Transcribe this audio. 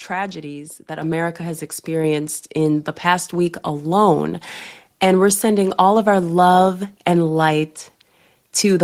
tragedies that America has experienced in the past week alone, and we're sending all of our love and light to